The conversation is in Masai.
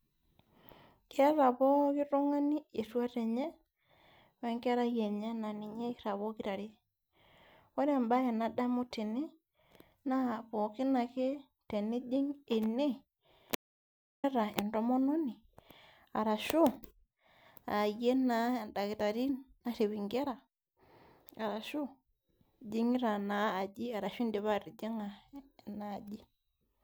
keeta pooki tung'ani erruat enye wenkerai enye naa ninye eirrag pokirare ore embaye nadamu tene naa pookin ake teijing ene teniyata entomononi arashu ayie naa endakitari narrip inkera arashu ijing'ita naa aji arashu indipa atijing'a ena aji